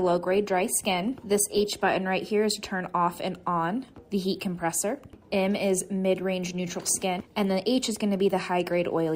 low grade dry skin. This H button right here is to turn off and on the heat compressor. M is mid-range neutral skin, and the H is going to be the high-grade oily